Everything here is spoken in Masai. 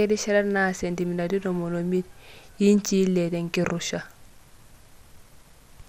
kirishata naa sentimitai tomon omiet (inchii ile)tenkirusha.